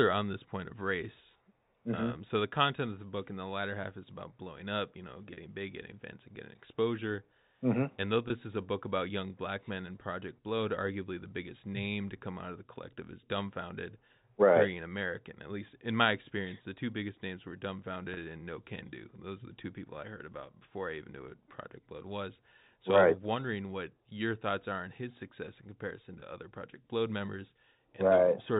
on this point of race Mm-hmm. Um, so the content of the book in the latter half is about blowing up, you know, getting big, getting and getting exposure. Mm-hmm. And though this is a book about young black men and Project Blowed, arguably the biggest name to come out of the collective is Dumbfoundead, right. Korean American. At least in my experience, the two biggest names were Dumbfoundead and Nocando. Those are the two people I heard about before I even knew what Project Blowed was. So right. I was wondering what your thoughts are on his success in comparison to other Project Blowed members and right. the, sort